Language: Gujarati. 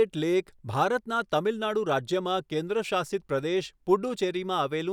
લેક ભારતના તમિલનાડુ રાજ્યમાં કેન્દ્રશાસિત પ્રદેશ પુડ્ડુચેરીમાં આવેલું